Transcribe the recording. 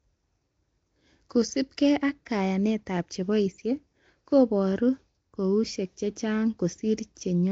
Kosubke ak kayanetab cheboishee kaboru koushek chechang kosir chenyoru